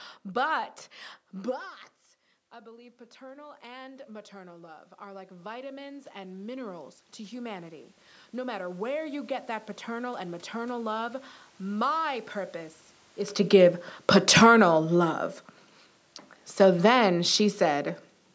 But, but I believe paternal and maternal love are like vitamins and minerals to humanity. No matter where you get that paternal and maternal love, my purpose is to give paternal love. So then she said,